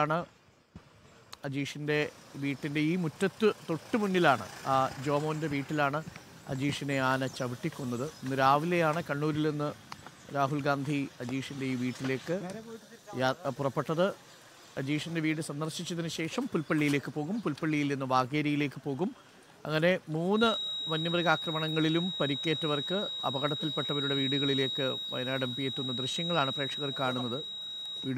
അജീഷിൻ്റെ വീട്ടിൻ്റെ ഈ മുറ്റത്ത് തൊട്ട് മുന്നിലാണ് ആ ജോമോൻ്റെ വീട്ടിലാണ് അജീഷിനെ ആന ചവിട്ടിക്കൊന്നത് ഇന്ന് രാവിലെയാണ് കണ്ണൂരിൽ നിന്ന് രാഹുൽ ഗാന്ധി അജീഷിൻ്റെ ഈ വീട്ടിലേക്ക് പുറപ്പെട്ടത് അജീഷിൻ്റെ വീട് സന്ദർശിച്ചതിന് ശേഷം പുൽപ്പള്ളിയിലേക്ക് പോകും പുൽപ്പള്ളിയിൽ നിന്ന് വാഗേരിയിലേക്ക് പോകും അങ്ങനെ മൂന്ന് വന്യമൃഗാക്രമണങ്ങളിലും പരിക്കേറ്റവർക്ക് അപകടത്തിൽപ്പെട്ടവരുടെ വീടുകളിലേക്ക് വയനാട് എം പി എത്തുന്ന ദൃശ്യങ്ങളാണ് പ്രേക്ഷകർ കാണുന്നത്